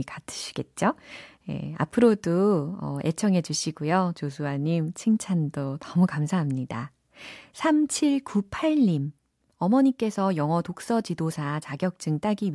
같으시겠죠? 예, 앞으로도 어, 애청해 주시고요. 조수아님 칭찬도 너무 감사합니다. 3798님. 어머니께서 영어 독서 지도사 자격증 따기